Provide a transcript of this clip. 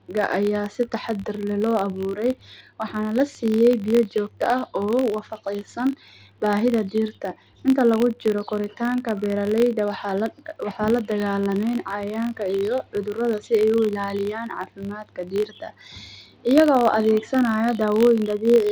ga ayaa si taxaddar leh loo abuuray ,waxaana la siiyay biya joogta ah oo u wafaqeysan baahida dhirta . Inta lagu jiro koritaanka, beeralayda waxaa la dagallameen cayayanka iyo cudurrada si ay u ilaaliyaan cafimaadka dhirta ,iyagoo adeegsanaayo daawoyin dabici